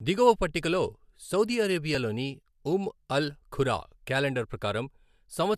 దిగువ పట్టికలో సౌదీ అరేబియాలోని ఉమ్ అల్ ఖురా క్యాలెండర్ ప్రకారం,